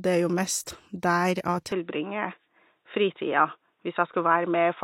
det er jo mest der jeg tilbringer fritida, hvis jeg skal være med